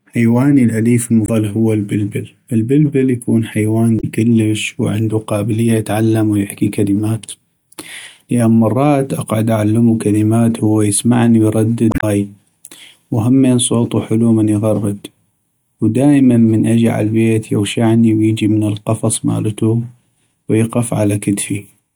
حيواني الاليف المفضل هو البلبل ، البلبل يكون حيوان كلش ، وعندو قابلية يتعلم ويحكي كلمات ، لأن مرات اقعد اعلمو كلمات وهو يسمعني ويردد وغاي ، وهمين صوتو حلو من يغرد ، ودائماً من اجي عالبيت يغشعني ويجي من القفص مالتو ويقف على كتفي.